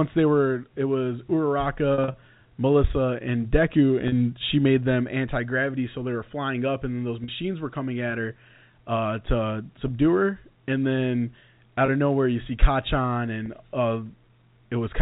they were, it was Uraraka, Melissa, and Deku, and she made them anti gravity, so they were flying up, and then those machines were coming at her uh, to subdue her, and then out of nowhere you see Kacchan and uh, it was